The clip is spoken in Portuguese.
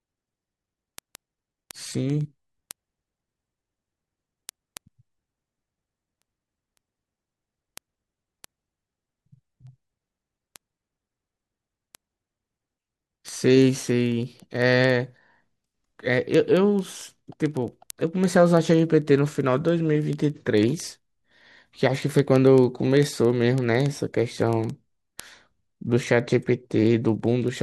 Sim. Sei, sei. É, é eu, eu, s- tipo, eu comecei a usar ChatGPT no final de 2023, que acho que foi quando começou mesmo, né, essa questão do ChatGPT, do boom do